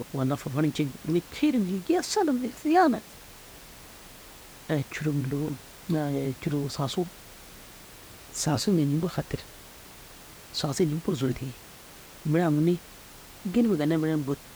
fafarñig a cûro mûlofur a cûro ini ai sasu. Sasu ni ini bur hatir sasu ini bur zundi mire ogoni gînima ginna mire